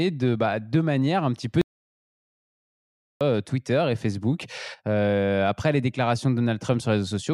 de bah, deux manières un petit peu entre Twitter et Facebook. après les déclarations de Donald Trump sur les réseaux sociaux,